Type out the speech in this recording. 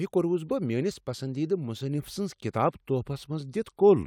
كوروس بہٕ میٲنس پسندیدٕ مصنف سٕنٛزٕ کتابہٕ تحفس منٛز دتھ كو٘ل۔